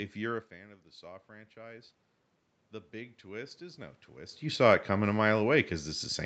if you're a fan of the Saw franchise, the big twist is no twist. You saw it coming a mile away because it's the same